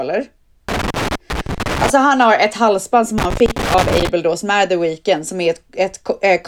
idoler. Alltså han har ett halsband som han fick av Abel då som är The Weeknd som är ett, ett, ett eh,